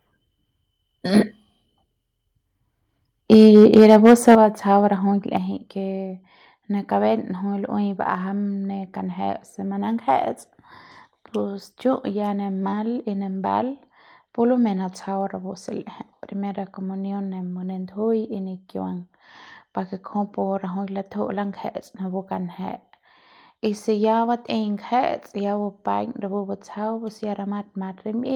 y y rapu se batsjau rajuik l'ejei ke ne kaben jui lu'ui ba'ajam ne kanje se managje'ets pus chu ya mal y ne mbal pu lumei natsjau rapu se l'ejei primera comunión ne ne ndujuiñ y ni kiuang par ke kujupu jui latju'u langje'ets napu kanje y si ya batei ngje'ets ya bupaiñ rapu butsjau pus ya ramat mat rim'iejep.